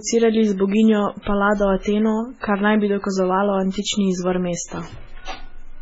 identificirali z boginjo Palado Ateno, kar naj bi dokazovalo antični izvor mesta.